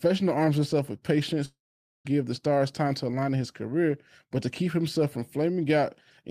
professional arms himself with patience, give the stars time to align in his career, but to keep himself from flaming out